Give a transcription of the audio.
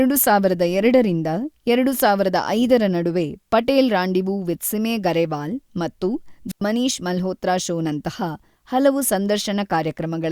ಎರಡು ಸಾವಿರದ ಎರಡರಿಂದ ಎರಡು ಸಾವಿರದ ಐದರ ನಡುವೆ ಪಟೇಲ್ ರಾಂಡಿವು ವಿಥ್‌ ಸಿಮಿ ಗರೇವಾಲ್‌ ಮತ್ತು ಮನೀಷ್‌ ಮಲ್ಹೋತ್ರಾ ಶೋನಂತಹ ಕೆಲವು ಸಂದರ್ಶನ ಕಾರ್ಯಕ್ರಮಗಳಲ್ಲಿ